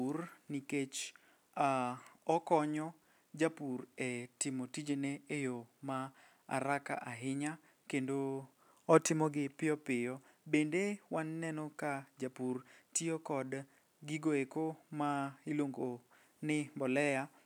nikech okonyo japur e timo tijene e yo ma araka ahinya kendo otimogi piyo piyo, bende waneno ka japur tiyo kod gigoeko ma iluongo ni mbolea